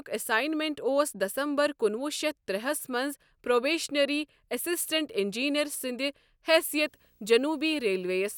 assignment اوس دسمبر کُنوُہ شیتھ ترٛےہس منٛز پروبیشنری اسسٹنٹ انجینئر سٕنٛدِ حثیت جنوبی ریلویس